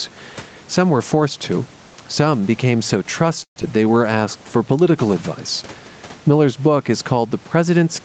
Some were forced to, some became so trusted they were asked for political advice. Miller's book is called The President's